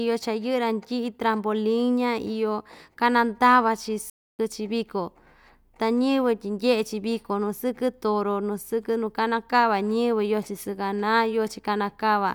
iyo cha yɨ'ɨ randyi'i trampolin ña iyo kanandava‑chi sɨkɨ‑chi viko ta ñɨvɨ tyi ndye'e‑chi viko nu sɨkɨ toro nu sɨkɨ nukanakava ñɨvɨ yoo‑chi sɨkaná yoo‑chi kanakava